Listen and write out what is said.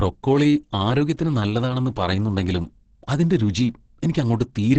broccoli ആരോഗ്യത്തിന് നല്ലതാണെന്ന് പറയുന്നുണ്ടെങ്കിലും അതിന്റെ രുചി എനിക്ക് അങ്ങോട്ട് തീരെ